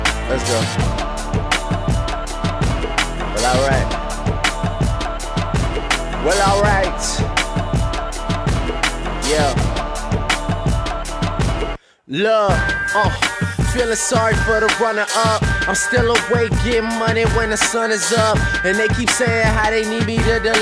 intro. Well, alright. Well, alright. Yeah. Love. Oh, uh, feeling sorry for the runner up. I'm still awake, getting money when the sun is up. And they keep saying how they need me to